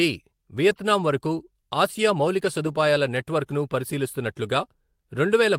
Vietnam వరకు Asia మౌలిక సదుపాయాల నెట్వర్క్ను పరిశీలిస్తున్నట్లుగా, రెండువేల